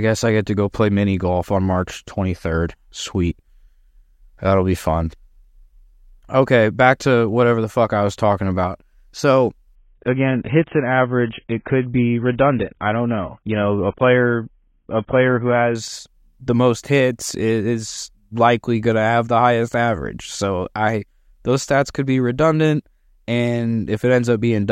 guess I get to go play mini golf on March 23rd. Sweet. That'll be fun. Okay, back to whatever the fuck I was talking about. So again, hits an average, it could be redundant. I don't know. You know, a player a player who has the most hits is likely going to have the highest average. So I those stats could be redundant and if it ends up being